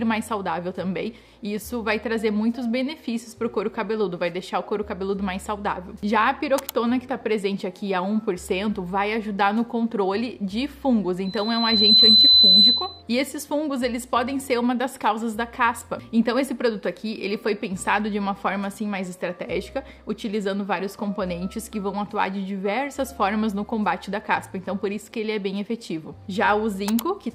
mais saudável também. E isso vai trazer muitos benefícios para o couro cabeludo, vai deixar o couro cabeludo mais saudável. Já a piroctona que está presente aqui a 1% vai ajudar no controle de fungos, então é um agente antifúngico. E esses fungos, eles podem ser uma das causas da caspa. Então esse produto aqui, ele foi pensado de uma forma assim mais estratégica, utilizando vários componentes que vão atuar de diversas formas no combate da caspa. Então, por isso que ele é bem efetivo. Já o zinco, que